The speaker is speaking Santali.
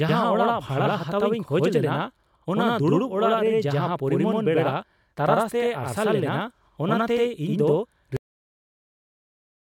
ᱡᱟᱦᱟᱸ ᱚᱲᱟᱜ ᱵᱷᱟᱲᱟ ᱦᱟᱛᱟᱣ ᱤᱧ ᱠᱷᱚᱡᱽ ᱞᱮᱱᱟ ᱚᱱᱟ ᱫᱩᱲᱩᱵ ᱚᱲᱟᱜ ᱨᱮ ᱡᱟᱦᱟᱸ ᱯᱚᱨᱤᱢᱟᱱ ᱵᱮᱲᱟ ᱛᱟᱨᱟᱥᱛᱮ ᱟᱨᱥᱟᱞ ᱞᱮᱱᱟ ᱚᱱᱟᱛᱮ ᱤᱧ ᱫᱚ